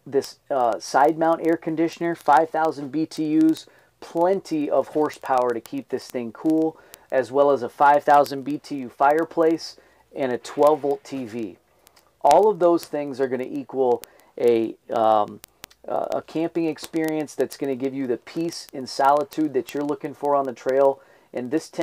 this uh, side mount air conditioner, 5,000 BTUs, plenty of horsepower to keep this thing cool, as well as a 5,000 BTU fireplace and a 12 volt TV. All of those things are going to equal a um, uh, a camping experience that's going to give you the peace and solitude that you're looking for on the trail. And this